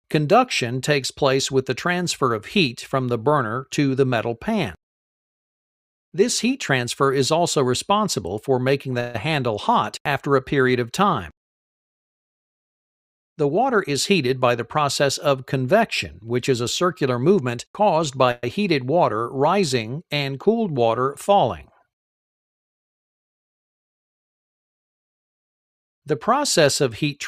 Conduction takes place with the transfer of heat from the burner to the metal pan. This heat transfer is also responsible for making the handle hot after a period of time. The water is heated by the process of convection, which is a circular movement caused by heated water rising and cooled water falling. The process of heat